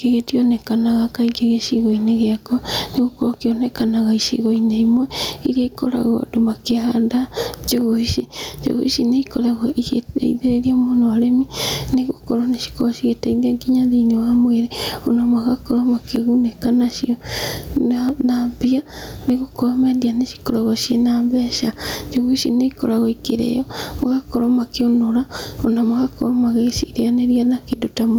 gĩtionekanaga kaingĩ gĩcigo-inĩ giakwa, ni gũkorwo kĩonekanaga icigo-inĩ imwe iria ikoragwo andũ makĩhanda njũgũ ici. Njũgũ ici nĩikoragwo igĩteithĩrĩria mũno arĩmi, ni gũkorwo nĩ cikoragwo cigĩteithia nginya thĩ-inĩ wa mwĩrĩ, ona magakorwo makĩgunĩka nacio na mbia nĩgũkorwo mendia nĩcikoragwo ciĩ na mbeca. Njũgũ ici nĩikoragwo ikĩrĩĩo, magakorwo makĩũnũra, ona magakorwo magĩcirĩanĩria na kĩndũ ta